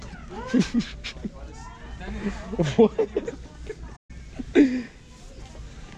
what?